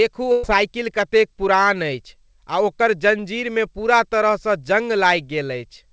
देखू ओ साइकिल कतेक पुरान अछि आ ओकर जँजीरमे पूरा तरहसँ जंग लागि गेल अछि।